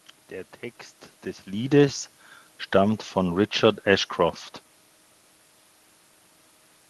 Der Text des Liedes stammt von Richard Ashcroft.